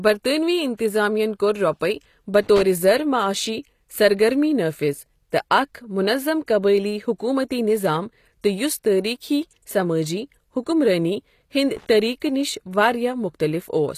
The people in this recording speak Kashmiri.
برطانوی اِنتِظامیہَن کوٛر رۄپاے بطور زر معٲشی سرگرمی نٲفِذ تہِ اکھ منظم قبٲئلی حکومتی نِظام تہِ یُس تٲریٖخی سمٲجی حکمرٲنی ہِنٛدِ طریقہٕ نِش واریاہ مختلف اوس